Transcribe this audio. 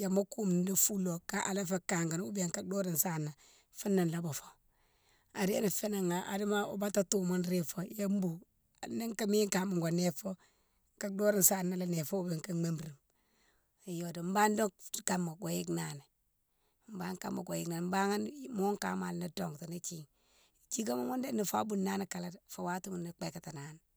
Yama koume ni di foule lo ala fé kangane oubien ka dode sana foune la boufo, adéne fénan né idimo baté touma rike foni ya bou ni ka mine kama go néfo, ga dode sana la néfo oubien ka mabrine, ba doun di yoni kama go yike nani, banne kama go yike nani, banne mo kama lé mo dongtou nou thine, djikama ghounne dé nofa bounani kalé dé fou watiminan pékatina ni